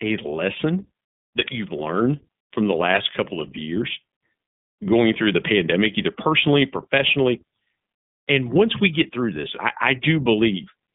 a lesson that you've learned from the last couple of years going through the pandemic, either personally, professionally. And once we get through this, I, I do believe,